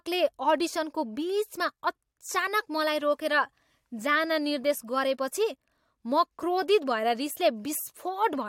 अडिसनको बिचमा अचानक मलाई रोकेर जान निर्देश गरेपछि म क्रोधित भएर रिसले विस्फोट भएँ।